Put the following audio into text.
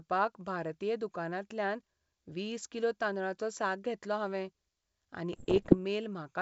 व्हरपाक भारतीय दुकानांतल्यान वीस किलो तांदळाचो साक घेतलो हावें, आनी एक मेल म्हाकाच